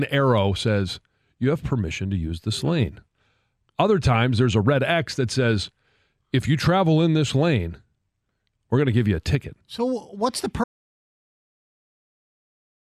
arrow says you have permission to use this lane. Other times, there's a red X that says, if you travel in this lane, we're going to give you a ticket. So what's the purpose somebody